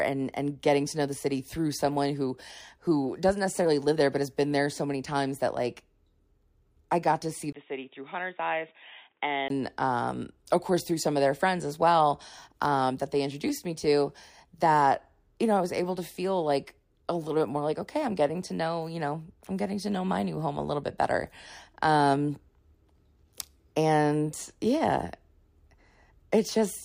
and and getting to know the city through someone who who doesn't necessarily live there but has been there so many times that like I got to see the city through Hunter's eyes and um, of course through some of their friends as well um, that they introduced me to that you know I was able to feel like a little bit more like okay I'm getting to know you know I'm getting to know my new home a little bit better um, and yeah it's just,